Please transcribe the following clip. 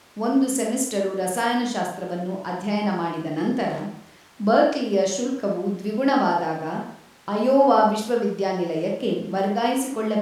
ಒಂದು ಸೆಮಿಸ್ಟರು ರಸಾಯನಶಾಸ್ತ್ರವನ್ನು ಅಧ್ಯಯನ ಮಾಡಿದ ನಂತರ, ಬರ್ಕ್ಲಿಯ ಶುಲ್ಕವು ದ್ವಿಗುಣವಾದಾಗ ಅಯೋವಾ ವಿಶ್ವವಿದ್ಯಾನಿಲಯಕ್ಕೆ ವರ್ಗಾಯಿಸಿಕೊಳ್ಳಬೇಕಾಯಿತು.